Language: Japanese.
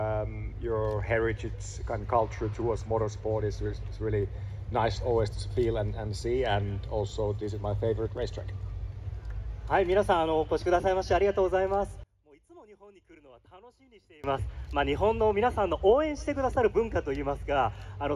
um, your heritage and culture towards motorsport is, is really nice always to feel and, and see, and also this is my favorite racetrack. はい、皆さんあのお越しくださいましてありがとうございます。もういつも日本に来るのは楽しみにしています。まあ、日本の皆さんの応援してくださる文化といいますか、あの